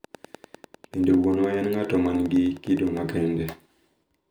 Bende, wuonwa en ng’at ma nigi kido makende .